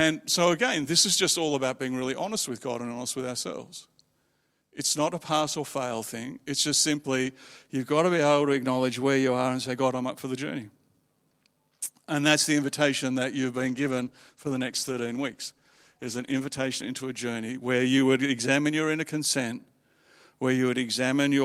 And so, again, this is just all about being really honest with God and honest with ourselves. It's not a pass or fail thing. It's just simply you've got to be able to acknowledge where you are and say, God, I'm up for the journey. And that's the invitation that you've been given for the next 13 weeks is an invitation into a journey where you would examine your inner consent, where you would examine